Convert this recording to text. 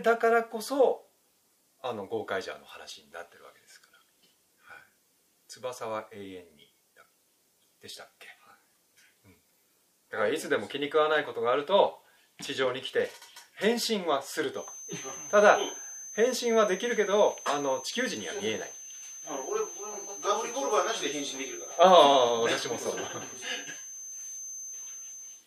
だからこそあの豪快カの話になってるわけですから「はい、翼は永遠に」でしたっけ、はいうん、だからいつでも気に食わないことがあると地上に来て返信はするとただ返信はできるけどあの地球人には見えない俺ガブリコルバーなしでできるからああ私もそう